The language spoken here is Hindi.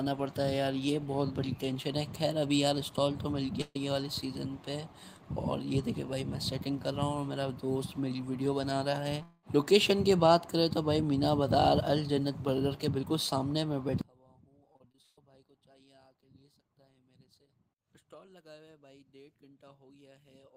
पड़ता है यार ये बहुत बड़ी टेंशन है खैर अभी यार स्टॉल तो मिल गया ये वाले सीज़न पर और ये देखे भाई मैं सेटिंग कर रहा हूँ और मेरा दोस्त मेरी वीडियो बना रहा है लोकेशन की बात करें तो भाई मीना बाजार अल जन्नत बर्गर के बिल्कुल सामने में बैठा हुआ हूँ और जिसको भाई को चाहिए आके ले सकता है मेरे से स्टॉल लगाए हुए भाई डेढ़ घंटा हो गया है और मेरी